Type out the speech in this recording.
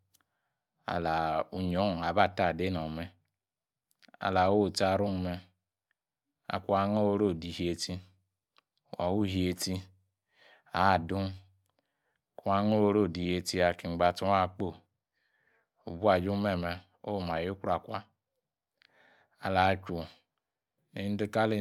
unnyiown aba ta adenome alah wotsi arunme, kwon angoor korul wa wu iyetsi awa doon. Kun angoor koruya odi iyetsi ya wu buajun meme’ wayuoma’yi ukuro akwah akia chu kali